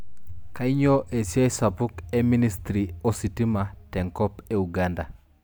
Kanyioo esiai sapuk e ministry ositima te enkop e Uganda?